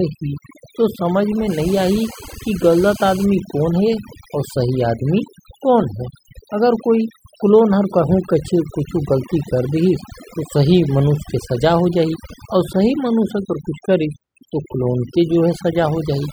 रही तो समझ में नहीं आही की सही आदमी कौन है और गलत आदमी कौन है। अगर गलत आदमी कुछ करही तो सही आदमी के सजा हो जाहि और सही आदमी कुछ करही तो गलत आदमी के फायदा हो